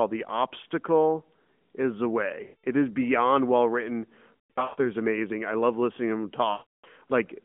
called The Obstacle Is the Way. It is beyond well written. The author's amazing. I love listening to him talk. Like